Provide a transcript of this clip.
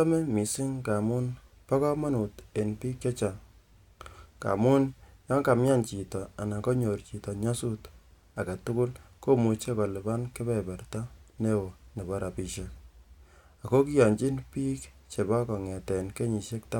misssing amun bo komonut eng biik chechang amun yon kamian chito anan konyor chito nyosut aketukul komuche kolipan keberberta newoo nebo rapisiek ako kiyonjin biik chebo kongeten kenyisiek